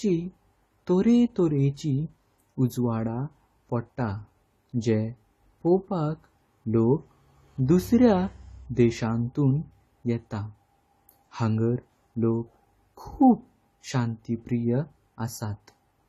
तोरेह तोरेची उजवड प़ोवऩता। जॆ प़ोवपाक लोग दुसऱ्या देशांतुन येता। हांगळ लोग खूप शांतिप्रिय असतात।